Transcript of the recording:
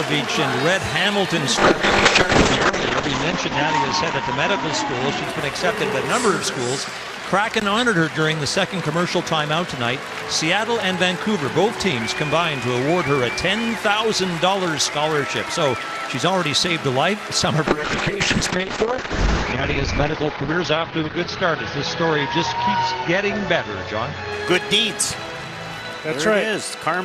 and Red Hamilton story we shared with you earlier. We mentioned Nadia headed to medical school. She's been accepted at a number of schools. Kraken honored her during the second commercial timeout tonight. Seattle and Vancouver, both teams combined to award her a $10,000 scholarship. So she's already saved a life. Some of her education's paid for. Nadia's medical career's off to a good start as this story just keeps getting better, John. Good deeds. That's there right. It is karma.